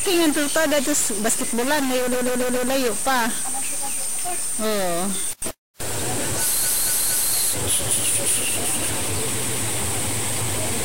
ada pirto basket basketbolan layo-layo pa. Oh.